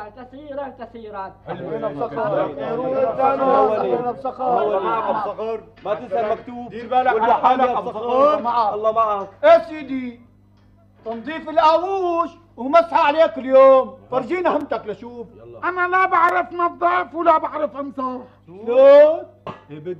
كثيرا كثيرا حلوين ابو صقر حلوين ابو الله معك ابو ما تنسى المكتوب دير بالك على حالك ابو صقر الله معك يا سيدي تنظيف القاووش ومسح عليك اليوم فرجينا همتك لشوف انا لا بعرف نظف ولا بعرف امسح شلون؟ إيه